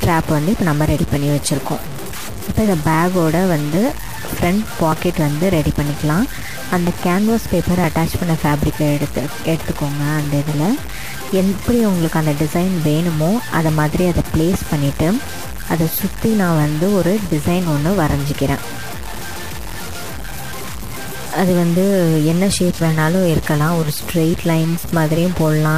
strap வந்து இப்போ நம்ம ரெடி பண்ணி வச்சுருக்கோம் இப்போ இந்த பேக்கோட வந்து ஃப்ரண்ட் பாக்கெட் வந்து ரெடி பண்ணிக்கலாம் அந்த கேன்வாஸ் பேப்பர் அட்டாச் பண்ண ஃபேப்ரிக்கை எடுத்து எடுத்துக்கோங்க அந்த இதில் எப்படி உங்களுக்கு அந்த டிசைன் வேணுமோ அதை மாதிரி அதை ப்ளேஸ் பண்ணிவிட்டு அதை சுற்றி நான் வந்து ஒரு டிசைன் ஒன்று வரைஞ்சிக்கிறேன் அது வந்து என்ன ஷேப் வேணாலும் இருக்கலாம் ஒரு ஸ்ட்ரெயிட் லைன்ஸ் மாதிரியும் போடலாம்